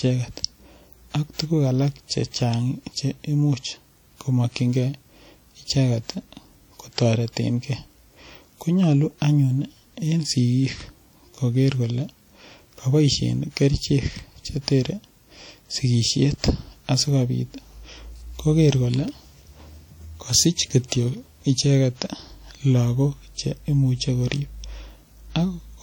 echeget ak tukuk alak chechang' che imuche komokchingei icheget kotoreten gei konyolu anyun en sikik koker kole koboishen kerichek cheteren sikishet asikobit koker kole kasich kityo icheget lakok che imuche korip ak